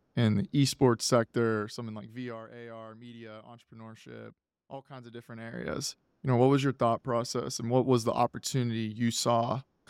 in the esports sector, something like VR, AR, media, entrepreneurship, all kinds of different areas. You know, what was your thought process and what was the opportunity you saw